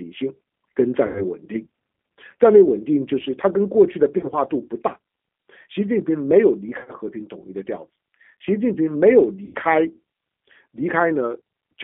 理性跟战稳定。战略稳定就是它跟过去的变化度不大。习近平没有离开和平统一的调子，习近平没有离开离开呢“